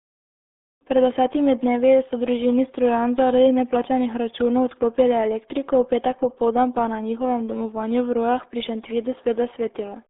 Pred desetimi dnevi so družini Strojan zaradi neplačanih računov odklopili elektriko, v petek popoldan pa je na njihovem domovanju v Rojah pri Šentvidu spet zasvetilo.